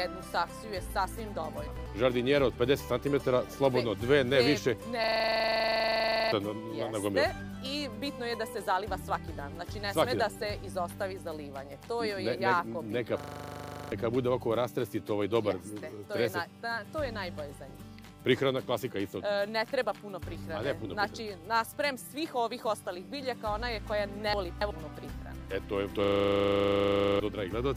jednu saksiju je sasvim dovoljno. Žardinjera od 50 cm, slobodno dve, ne, više, puta na, bitno je da se zaliva svaki dan. Znači ne da se izostavi zalivanje. To je jako bitno. Neka neka bude oko rastrestit ovaj dobar to Je to je najbolje za njih. Prihrana klasika isto? E, ne treba puno prihrane. A ne Znači, nasprem svih ovih ostalih biljaka, ona je koja ne voli puno prihrane. E, to je, to je to, dragi gledoci,